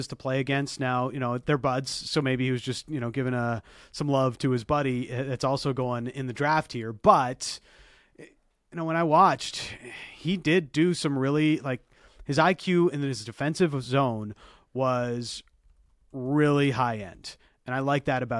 to play against. Now, you know, they're buds, so maybe he was just, you know, giving a, uh, some love to his buddy that's also going in the draft here. But, you know, when I watched, he did do some really, like, his IQ in his defensive zone was really high end. And I like that about